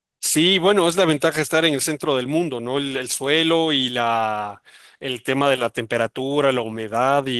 Sí, bueno, es la ventaja de estar en el centro del mundo, ¿no? El, el suelo y la, el tema de la temperatura, la humedad y